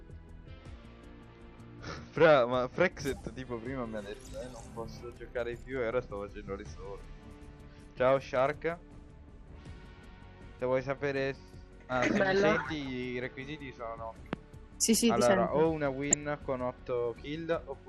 Fra, ma Frexit tipo prima mi ha detto eh non posso giocare più e ora sto facendo risorse. Ciao Shark. Se vuoi sapere... Ah, se Bello. mi senti i requisiti sono... Sì, sì, allora, o una win con 8 kill